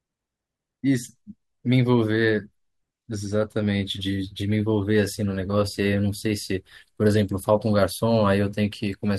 Isso, me envolver Exatamente, de, de me envolver assim no negócio, e aí eu não sei se, por exemplo, falta um garçom, aí eu tenho que começar